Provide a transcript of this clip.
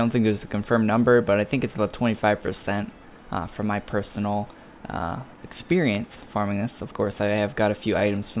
don't think it was a confirmed number, but I think it's about 25% uh, from my personal uh, experience farming this. Of course, I have got a few items from